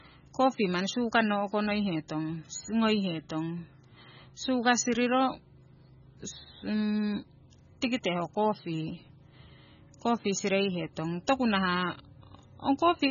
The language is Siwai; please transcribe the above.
Coffee manni sugarnno o'konoihetong ngoihetong, sugar siriro tikite ho coffee, coffee sireihetong toku nahah, ong coffee